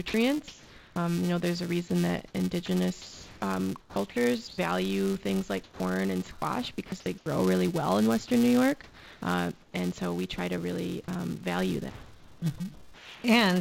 nutrients. Um, you know, there's a reason that indigenous um, cultures value things like corn and squash because they grow really well in Western New York. Uh, and so we try to really um, value that. Mm-hmm. And,